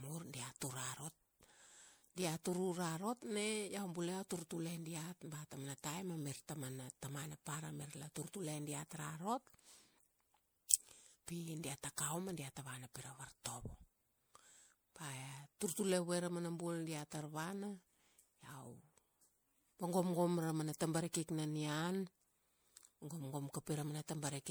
namur dia tur rarot. Dia turur rarot na, iau bula iau tur tule diat. Ba taumana taim amir tamana, tamana par amir la tur tule diat rarot, pi diata kau ma diata vana pira vartovo. Ba, turtule ra mana bul dia tar vana, iau vagomgom ra mana tabarikik na nian, vagomgom kapi ra mana tabarikik